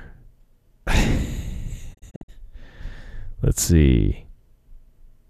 Let's see.